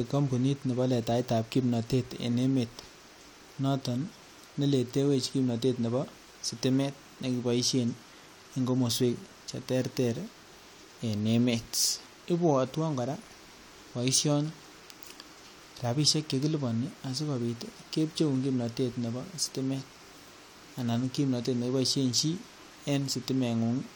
kombunit neboo letaetab kipnotet en emet noton neletewech kipnotet neboo sitimet nekiboishen en komoswek cheterter en emeet, ibwotwon kora boishoni rabishek chekiliboni asikobiit kepcheun kipnotet neboo sitimet anan kipnotet neboishen chii en sitimeng'ung